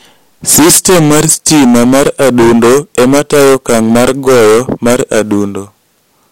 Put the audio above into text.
Sistem mar stima mar adundo ema tayo okang' mar goyo mar adundo.